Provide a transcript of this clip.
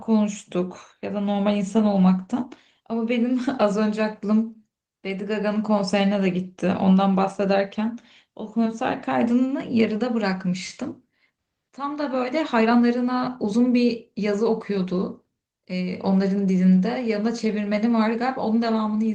konuştuk ya da normal insan olmaktan. Ama benim az önce aklım Lady Gaga'nın konserine de gitti. Ondan bahsederken o konser kaydını yarıda bırakmıştım. Tam da böyle hayranlarına uzun bir yazı okuyordu. Ee, onların dilinde. Yanına çevirmeni var galiba. Onun devamını